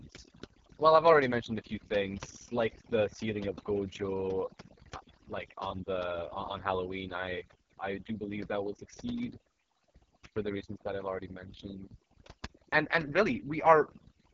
Well, I've already mentioned a few things, like the sealing of Gojo, uh, like on the on Halloween. I I do believe that will succeed for the reasons that I've already mentioned. And and really, we are